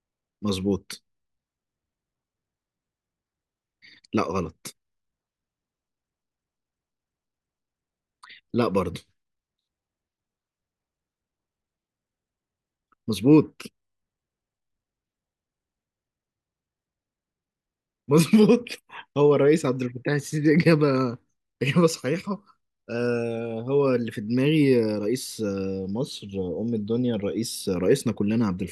مظبوط لا غلط لا برضه مظبوط مظبوط هو الرئيس عبد الفتاح السيسي إجابة إجابة صحيحة آه هو اللي في دماغي آه، رئيس آه مصر آه، أم الدنيا الرئيس آه، رئيسنا كلنا عبد